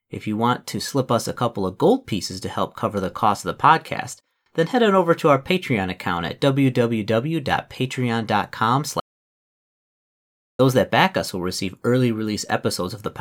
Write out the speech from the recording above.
If you want to slip us a couple of gold pieces to help cover the cost of the podcast, then head on over to our Patreon account at www.patreon.com slash Those that back us will receive early release episodes of the